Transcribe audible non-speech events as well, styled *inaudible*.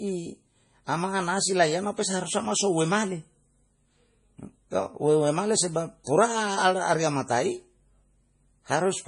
i ama ana si laiyana pe seharusnya sou waemale, *hesitation* we waemale sebab pora'a ale ariya mata'i harus